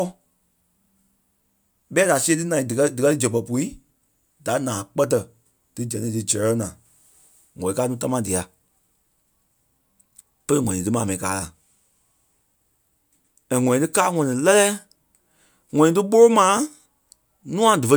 ɓɛ da see dí naa díkɛ díkɛ zɛpɛ pui da naa kpɛtɛ dí zɛŋ ti dí zɛlɛŋ naa. ŋwɛ́li káa núu tamaa dia. Pere ŋɔni maa mɛni kaa la. And ŋɔni ti káa a ŋɔni lɛ́lɛɛ. ŋɔni ti ɓóloŋ maa nûa dífe